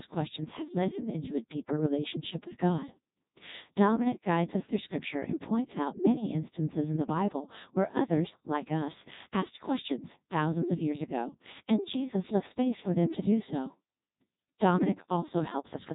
questions have led him into a deeper relationship with God. Dominic guides us through Scripture and points out many instances in the Bible where others, like us, asked questions thousands of years ago, and Jesus left space for them to do so. Dominic also helps us